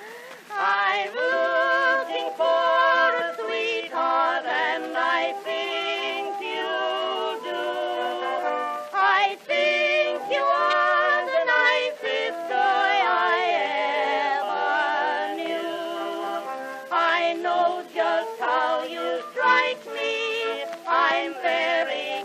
like me. I'm very